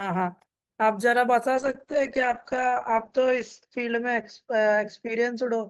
हाँ हाँ आप जरा बता सकते हैं कि आपका आप तो इस फील्ड में एक्सपीरियंसड हो